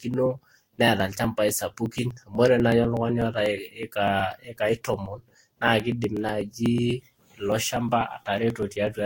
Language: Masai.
neata ilchambai sapukin amu iore nai oltungani oota ekai tomon naa keidim naaji iko ilshamba aatareto tiatua